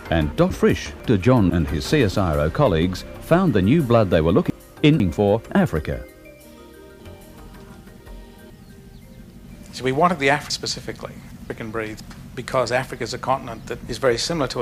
And Dr John Frisch and his CSIRO colleagues found the new blood they were looking for in Africa. So we wanted the African breed specifically because Africa is a continent that is very similar to